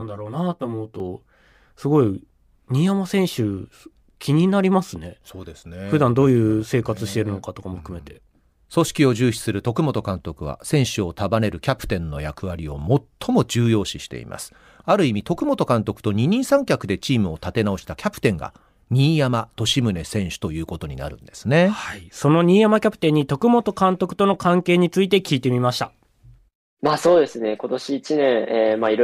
んだろうなと思うとすごい新山選手気になりますねそうですね普段どういう生活してるのかとかも含めて、ねうん、組織を重視する徳本監督は選手を束ねるキャプテンの役割を最も重要視していますある意味徳本監督と二人三脚でチームを立て直したキャプテンが新山利宗選手ということになるんですね、はい、その新山キャプテンに徳本監督との関係について聞いてみましたまあそうですね、今年1年、えまあいろ